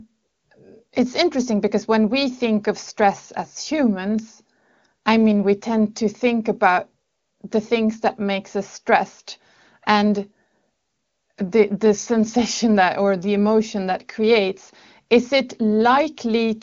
It's interesting because when we think of stress as humans, I mean, we tend to think about the things that makes us stressed, and the the sensation that or the emotion that creates is it likely